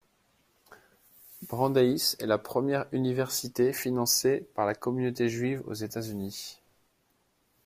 Brandeis est la première université financée par la communauté juive aux États-Unis.